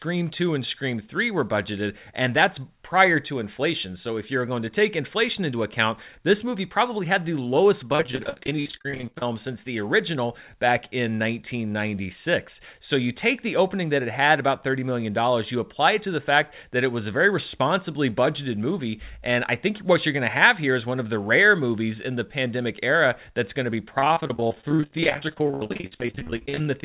Scream 2 and Scream 3 were budgeted, and that's prior to inflation. So if you're going to take inflation into account, this movie probably had the lowest budget of any Scream film since the original back in 1996. So you take the opening that it had about $30 million, you apply it to the fact that it was a very responsibly budgeted movie, and I think what you're going to have here is one of the rare movies in the pandemic era that's going to be profitable through theatrical release, basically in the